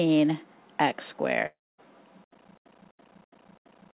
squared.